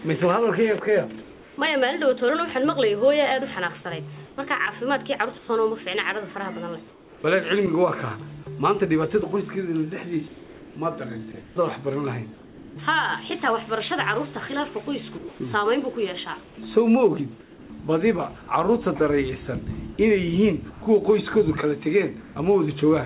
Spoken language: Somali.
ma isla hadalkaygaad ka yaabta maya maalin dhow toolana waxaan maqlayay hooya aad u xanaaqsanayd markaa caafimaadkii carruurta toona uma fiicna cadhada faraha badan leh baleeg cilmiga waa kaa maanta dhibaatada qoyskeeda la dhexdiisa maad dareenteen adaad wax baran lahayn haa xitaa waxbarashada carruurta khilaafka qoysku saamayn buu ku yeeshaa sow ma ogid badiba carruurta darayicsan inay yihiin kuwa qoyskoodu kala tegeen ama wada joogaan